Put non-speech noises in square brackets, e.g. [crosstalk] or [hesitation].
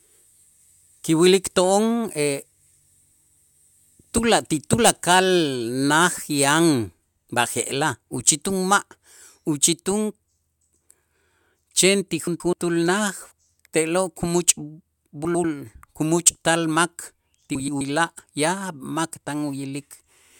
kiwilik to'on [hesitation] tula ti tulakal naj yan b'aje'laj uchitun ma', uchitun chen ti juntuul naj te'lo' kumächb'äl kumuuch'tal mak ti uyila' yaab' mak tan uyilik